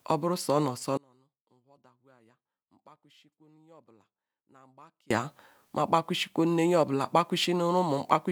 obum su onosonamu keya ma kpakushina rumunm